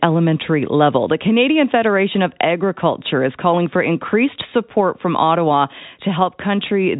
elementary level. The Canadian Federation of Agriculture is calling for increased support from Ottawa to help country,